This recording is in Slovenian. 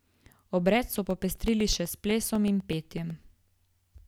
Obred so popestrili še s plesom in petjem.